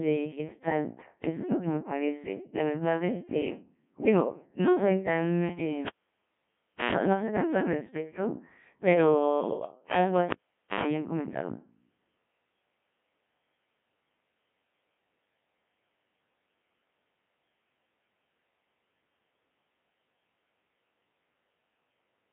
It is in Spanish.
de Gestalt, eso es lo que me parece. La verdad, este, digo, no soy tan, em, no, no sé tanto al respecto, pero algo así habían comentado.